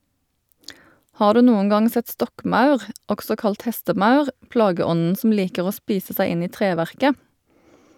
Har du noen gang sett stokkmaur, også kalt hestemaur, plageånden som liker å spise seg inn i treverket?